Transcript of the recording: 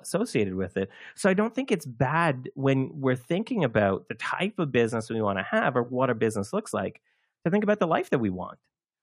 associated with it. So I don't think it's bad when we're thinking about the type of business we want to have or what a business looks like to think about the life that we want.